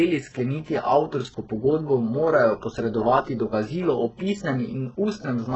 želeli skleniti avtorsko pogodbo, morajo posredovati dokazilo o pisnem in ustnem